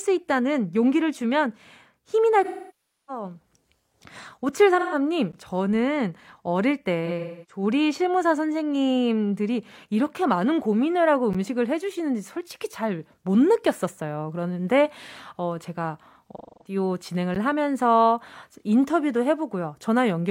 수 있다는 용기를 주면 힘이 날 5733님, 저는 어릴 때 그 조리 실무사 선생님들이 이렇게 많은 고민을 하고 음식을 해주시는지 솔직히 잘 못 느꼈었어요. 그러는데, 어, 제가 어, 라디오 진행을 하면서 인터뷰도 해보고요. 전화 연결도